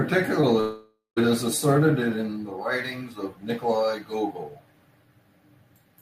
Particularly, it is asserted in the writings of Nikolai Gogol.